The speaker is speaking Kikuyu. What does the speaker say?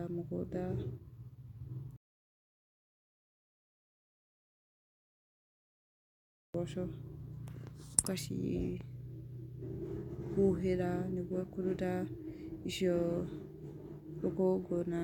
mũgũnda, mboco, ũgacihuhĩra nĩguo kũruta icio rũkũngũ na